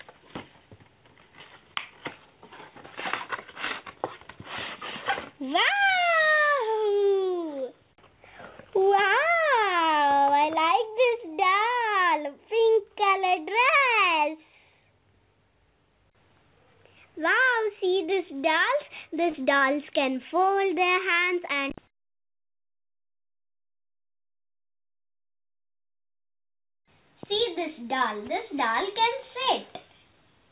Wow! Wow! I like this doll. Pink color dress. Wow! See this dolls? This dolls can fold their hands and See this doll. This doll can sit